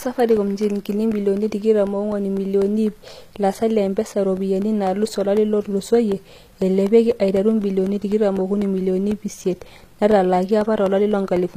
Safaricom injilingini ibilioni tikitam onguan omilioni iip are ilaasak le M-Pesa iropyiani naalus tolari lotulusoyia, ilepiaki aiteru ibilioni tikitam okuni omilioni iip isiet natalaaki apa tolari loonkalifuni